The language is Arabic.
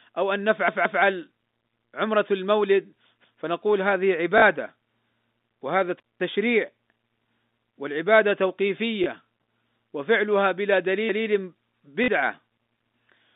أو أن نفعل عمرة المولد فنقول هذه عبادة وهذا تشريع والعبادة توقيفية وفعلها بلا دليل بدعه